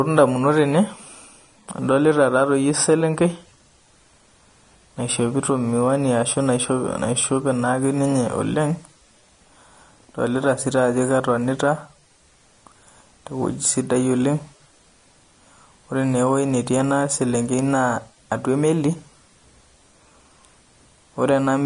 indamunot ainei adolita taatoi eselenkei naishopita miwani ashu naishope naake ninye oleng', adolita sii taa ajo ketonita tewueji sidai oleng', ore neewuei natii ena selenkei naa atua emeli ore ena